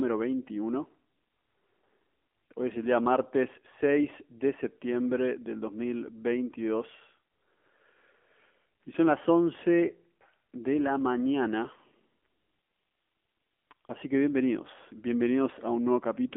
número 21. Hoy es el día martes 6 de septiembre del 2022. Y son las 11 de la mañana. Así que bienvenidos, bienvenidos a un nuevo